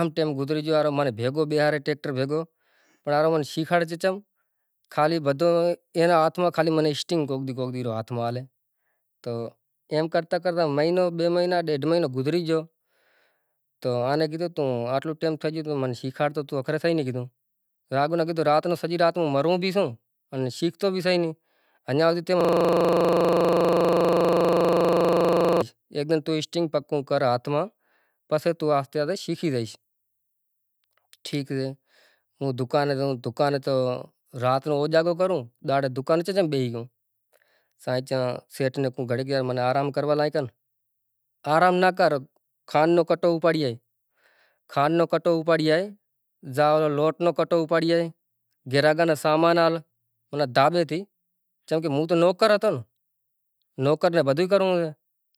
اینا کرے پھودنو مزو نتھی کرتو، ہوے اے ماں جے آپاں نیں پھودنو وانہنونڑو سے تو کرنڑو سے سوٹھے نمونے تو ای ماں لازمی سے کہ مال روں بھانڑ بئے بئے ٹرکوں ایکڑ ماں لازمی سے۔ چم کہ بنی ماں طاقت ہوشے تو ای فصل تھیشے، طاقت نیں ہوئے تو نیں تھے، رگو بھانڑ رے زور نیں بھی نہیں تھے۔ اوئے ماں وری ماناں سوٹھی زڑشے اینا ماں، جیکڈنہں محنت کریا تو، باقی محنت ناہیں کریا تو آپاں نیں کائین نیں زڑے، نکو کائیں زڑے تو ای حساب سے پھدناں رو چمکہ زیتلی محنت کریانتے